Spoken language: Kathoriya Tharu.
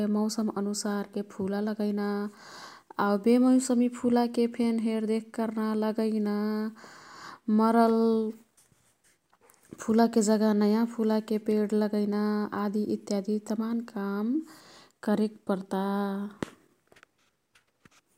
मौसम अनुसारके फुला लगैना। आऊ बेमौसमी फुलाकेफेन हेरदेख कर्ना, लगैना मरल फुलाके जगह नयाँ फुलाके पेड लगैना आदि इत्यादी तमान काम करेक पर्ता।